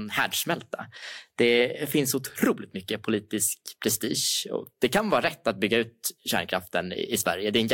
härdsmälta. Det finns otroligt mycket politisk prestige. Och det kan vara rätt att bygga ut kärnkraften i, i Sverige. Det är en